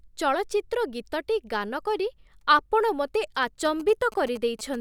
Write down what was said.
ଚଳଚ୍ଚିତ୍ର ଗୀତଟି ଗାନ କରି ଆପଣ ମୋତେ ଆଚମ୍ବିତ କରିଦେଇଛନ୍ତି!